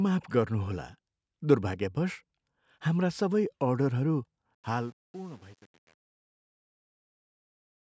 माफ गर्नुहोला, दुर्भाग्यवश, हाम्रा सबै अर्डरहरू हाल पूर्ण भइसकेका छन्। असुविधाका लागि